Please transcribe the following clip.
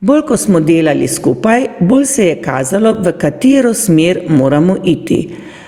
Bolj ko smo delali skupaj, bolj se je kazalo, v katero smer moramo iti.